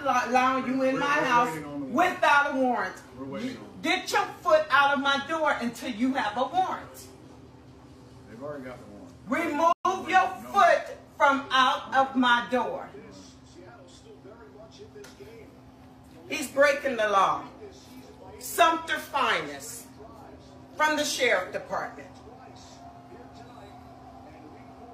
allowing you in my house without a warrant. get your foot out of my door until you have a warrant. They've already got the warrant. Remove your foot from out of my door. He's breaking the law. Sumter Finest from the Sheriff Department.